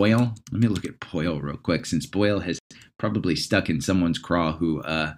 BOIL. Let me look at BOIL real quick, since BOIL has probably stuck in someone's craw who uh,